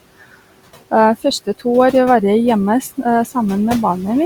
Første to år var jeg hjemme s sammen med barnet